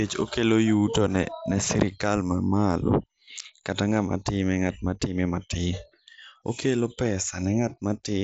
okelo yuto ne sirikal mamalo kata ng'ama time, ng'at matime matin. Okelo pesa ne ng'at matime